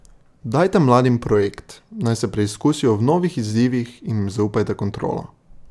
Dajte mladim projekt, naj se preizkusijo v novih izzivih in jim zaupajte kontrolo.